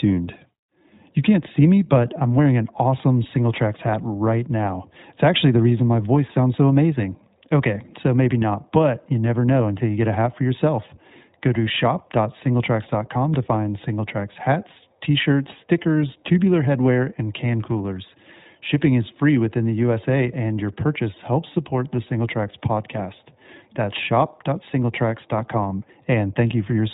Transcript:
tuned. You can't see me, but I'm wearing an awesome Singletracks hat right now. It's actually the reason my voice sounds so amazing. Okay, so maybe not, but you never know until you get a hat for yourself. Go to shop.singletracks.com to find Singletracks hats, t shirts, stickers, tubular headwear, and can coolers. Shipping is free within the USA, and your purchase helps support the Singletracks podcast. That's shop.singletracks.com. And thank you for your